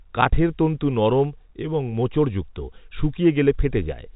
কাঠের তন্তু নরম এবং মোচড়যুক্ত। শুকিয়ে গেলে ফেটে যায়